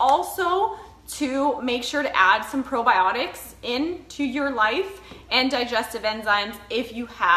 also to make sure to add some probiotics into your life and digestive enzymes if you